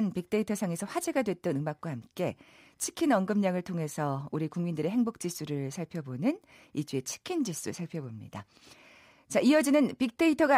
빅데이터 상에서 화제가 됐던 음악과 함께 치킨 언급량을 통해서 우리 국민들의 행복 지수를 살펴보는 이 주의 치킨 지수 살펴봅니다. 자, 이어지는 빅데이터가